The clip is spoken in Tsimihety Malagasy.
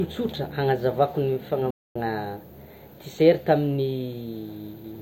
tsotsotra hanazavako ny fanamboarana t-shirt amin'ny